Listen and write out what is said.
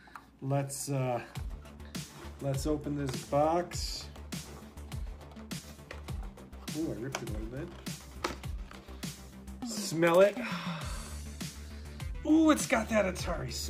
Let's, uh, let's open this box. Ooh, I ripped it a little bit. Smell it. Ooh, it's got that Atari